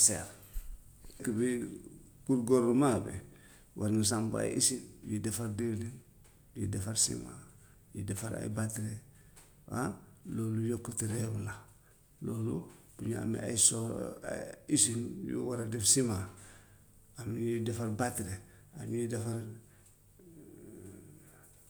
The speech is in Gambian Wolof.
seer. Kii bi pour gouvernement bi war na samp ay usines yuy defar diwlin, yuy defar ciment, yuy defar ay batterie, loolu yokkute réew la, loolu, bu ñu amee ay so ay usines yu war a def ciment, am yuy defar batterie, am yuy defar